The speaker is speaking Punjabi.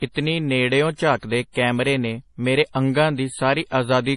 ਇਤਨੀ ਨੇੜਿਓਂ ਝਾਕਦੇ ਕੈਮਰੇ ਨੇ ਮੇਰੇ ਅੰਗਾਂ ਦੀ ਸਾਰੀ ਆਜ਼ਾਦੀ